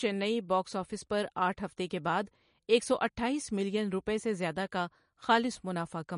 Chennai box office پر آٹھ ہفتے کے بعد ایک سو اٹھائیس ملین روپے سے زیادہ کا خالص منافع